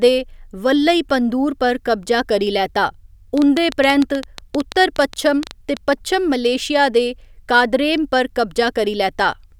दे वल्लईपँदूर पर कब्जा करी लैता, उं'दे परैंत्त उत्तर पच्छम ते पच्छम मलेशिया दे कादरेम पर कब्जा करी लैता।